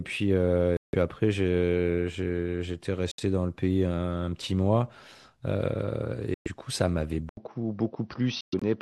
puis euh, après, j'ai- j'ai- j'étais resté dans le pays un, un petit mois. Euh, et du coup, ça m'avait beaucoup, beaucoup plu. Sillonner,